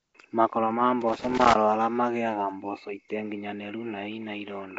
Makoro ma mboco marwara magĩaga mboco itarĩnginyanĩru na ina ironda